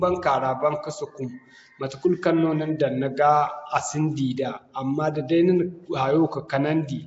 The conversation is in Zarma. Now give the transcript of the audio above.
baŋkaara ban ka sukum. Matekul kaŋ no ni daŋ ni ga a si ni di da. Amma da'day ni na hayo ka kanandi